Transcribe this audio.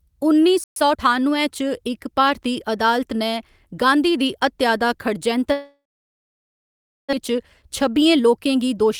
उन्नी सौ ठानुए च इक भारती अदालत ने गांधी दी हत्या दा खडजैंतर च छब्बियें लोकें गी दोशी